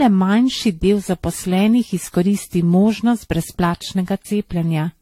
le manjši del zaposlenih izkoristi možnost brezplačnega cepljenja?